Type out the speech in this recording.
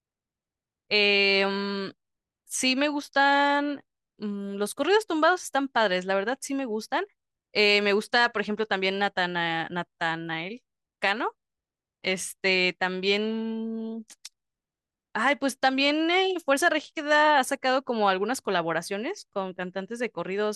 Eh, mm, sí me gustan, mm, los corridos tumbados están padres, la verdad sí me gustan. Eh, me gusta, por ejemplo, también Natana, Natanael Cano. Este, también, ay, pues también eh, Fuerza Régida ha sacado como algunas colaboraciones con cantantes de corridos